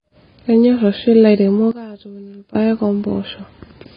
kenyor oshi ilairemok aatuun ilpayek ompoosho